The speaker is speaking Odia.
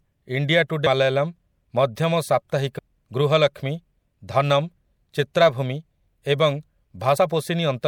ଇଣ୍ଡିଆ ଟୁଡେ ମାଲାୟାଲମ୍, ମଧ୍ୟମ ସାପ୍ତାହିକ, ଗୃହଲକ୍ଷ୍ମୀ, ଧନମ୍, ଚିତ୍ରାଭୂମି ଏବଂ ଭାଷାପୋଷିନି